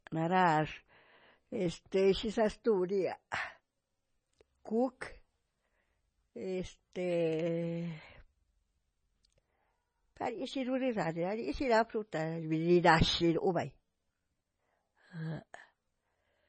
narax, este shi zaꞌ sto liꞌa kuꞌuk, este kayishurirari arishayi fruta bilidashirobay.